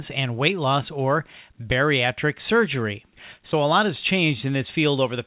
and weight loss or bariatric surgery. So, a lot has changed in this field over the